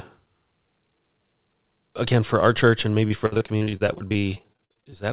again for our church and maybe for other communities that would be is that